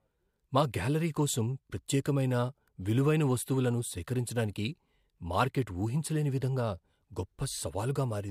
మా గ్యాలరీ కోసం ప్రత్యేకమైన, విలువైన వస్తువులను సేకరించడానికి మార్కెట్ ఊహించలేని విధంగా, గొప్ప సవాలుగా మారింది.